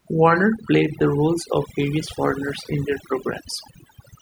Warner played the roles of various foreigners in their programs.